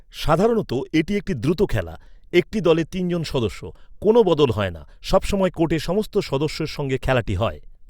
সাধারণত এটি একটি দ্রুত খেলা। একটি দলে তিন জন সদস্য। কোনও বদল হয় না। সব সময় কোর্টে সমস্ত সদস্যের সঙ্গে খেলাটি হয়।